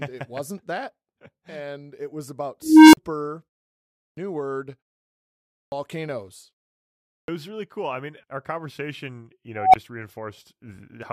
it wasn't that and it was about super new word, volcanoes. was really cool. I mean, our conversation, you just reinforced